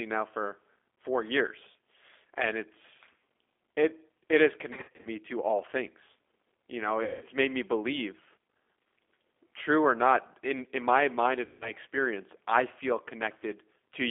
now for four years, and it's it it has connected me to all things. You know, it, it's made me believe true or not, in, in my mind and experience, I feel connected to